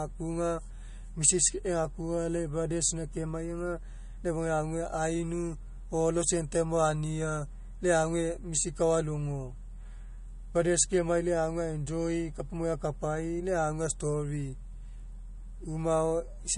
agakuga mrs egakuga lai brothers gaina kemai aga lai fofougai ague ainu o'olo same time mo ania lai ague music ao alogo brothers kemai lai ague a'enjoy kapa maoai akapai lai ague a'story uma ao